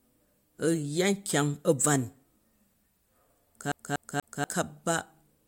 a yya nkyang a̱bvwan. Ku̱ kap ba